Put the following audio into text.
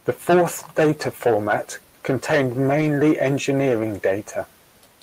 The fourth data format contained mainly engineering data.